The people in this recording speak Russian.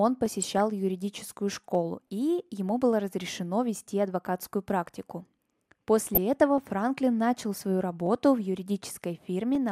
он посещал юридическую школу, и ему было разрешено вести адвокатскую практику. После этого Франклин начал свою работу в юридической фирме на